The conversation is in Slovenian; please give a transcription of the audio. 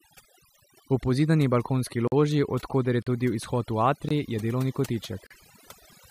V pozidani balkonski loži, od koder je tudi izhod v atrij, je delovni kotiček.